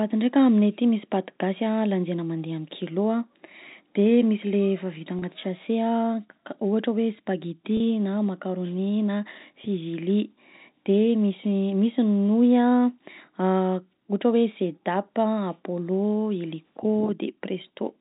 paty ndraiky an: aminay aty misy paty gasy an lanjaina mandeha amy kilo an, de misy le fa vita anaty sase ka- ohatra hoe spaghetti, macaroni na fusilli, de misy misy ny nouille an, ohatra hoe sedaap, apollo, illico, de presto,